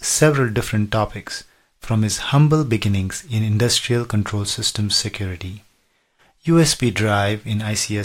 several different topics from his humble beginnings in industrial control systems security, USB drive in ICS